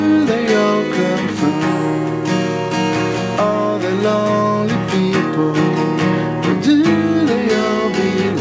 they all come from? All the lonely people